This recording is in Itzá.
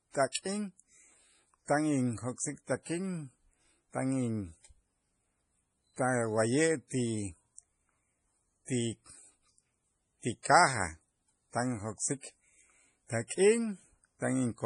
tak'in tan injok'sik tak'in tan in ta' wa'ye' ti ti ti caja tan injok'sik tak'in tan